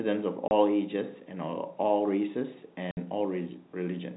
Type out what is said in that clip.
residents of all ages and all all races and all religions